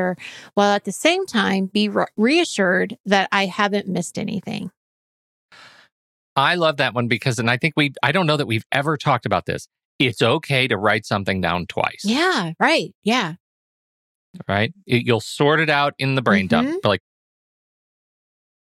while at the same time be re- reassured that I haven't missed anything. I love that one because, and I think we, I don't know that we've ever talked about this. It's okay to write something down twice. Yeah, right. Yeah right it, you'll sort it out in the brain mm-hmm. dump like when you when you go through to actually